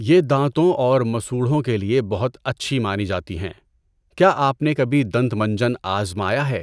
یہ دانتوں اور مسوڑھوں کے لیے بہت اچھی مانی جاتی ہیں۔ کیا آپ نے کبھی دنت منجن آزمایا ہے؟